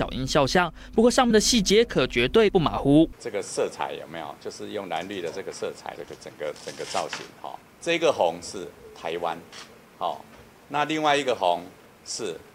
小英肖像，不过上的细节可绝对不马虎。这个色彩有没有？就是用蓝绿的这个色彩，这个整个整个造型哈。这个红是台湾，好，那另外一个红是